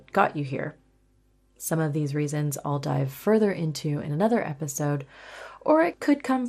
got you here. Some of these reasons I'll dive further into in another episode, or it could come